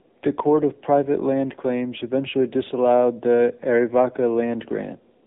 The Court of Private Land Claims eventually disallowed the Arivaca Land Grant.